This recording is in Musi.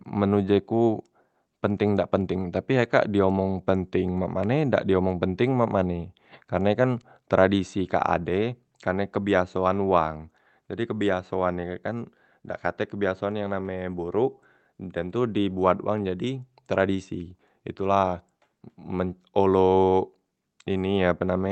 men uje ku penteng dak penteng tapi he kak di omong penteng mak mane, dak di omong penteng mak mane, karne kan tradisi kak ade karne kebiasoan wang jadi kebiasoan e he kan dak katek kebiasoan yang name e borok, dem tu di buat wang jadi tradisi, itula men olo ini ape name